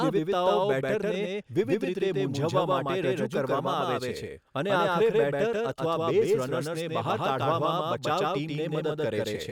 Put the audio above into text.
આ વિવિધતાઓ બેટરને વિવિધ રીતે મૂંઝવવા માટે રજૂ કરવામાં આવે છે, અને આખરે બેટર અથવા બેઝ રનર્સને બહાર કાઢવામાં બચાવ ટીમને મદદ કરે